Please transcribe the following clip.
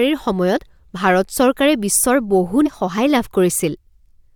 সময়ত ভাৰত চৰকাৰে বিশ্বৰ বহু সহায় লাভ কৰিছিল